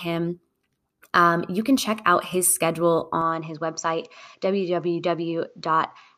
him, um, you can check out his schedule on his website,